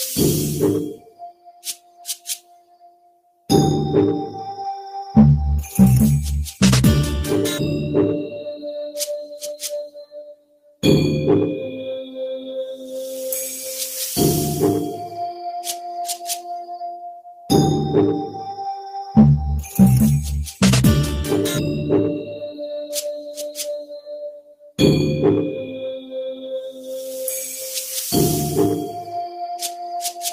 Thank you.